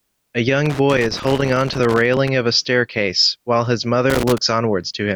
A young boy is holding onto railing of a staircase while his mother looks onwards to